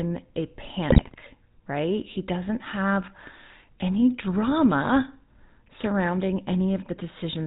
a panic right? He doesn't have any drama surrounding any of the decisions